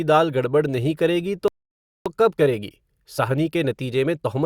दाल, गड़बड़ नहीं करेगी, तो कब करेगी, साहनी के नतीजे में तोहमत